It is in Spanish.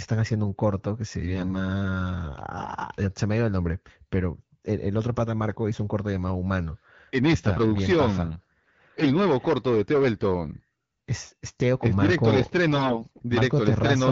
están haciendo un corto que se llama, ah, se me ha ido el nombre, pero el, otro pata Marco hizo un corto llamado Humano. En esta producción, el nuevo corto de Theo Belton. Es, Teo con Marco, Directo el estreno, directo el estreno